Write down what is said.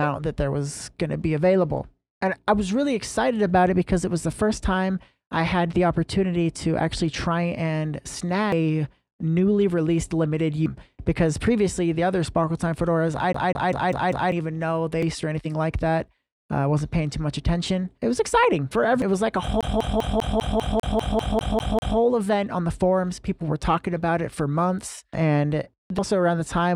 amount that there was going to be available. And I was really excited about it because it was the first time I had the opportunity to actually try and snag a newly released limited U because previously the other Sparkle Time fedoras, I even know they released or anything like that. Uh, I uh, wasn't paying too much attention. It was exciting for everyone. It was like a whole event on the forums. People were talking about it for months. And this also around the time